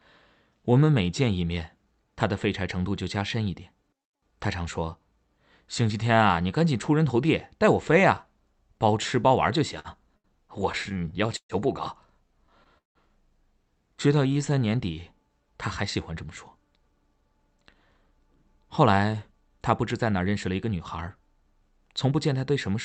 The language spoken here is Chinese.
我们每见一面，他的废柴程度就加深一点。他常说：“星期天啊，你赶紧出人头地，带我飞啊，包吃包玩就行，我是要求不高。”直到一三年底，他还喜欢这么说。后来，他不知在哪儿认识了一个女孩，从不见他对什么